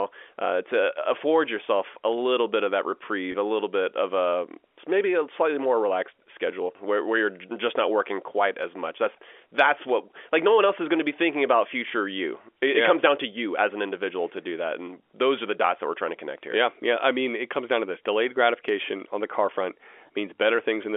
uh, to afford yourself a little bit of that reprieve, a little bit of a maybe a slightly more relaxed schedule where, where you're just not working quite as much. That's that's what like no one else is going to be thinking about future you. It, yeah. it comes down to you as an individual to do that, and those are the dots that we're trying to connect here. Yeah, yeah. I mean, it comes down to this: delayed gratification on the car front means better things in the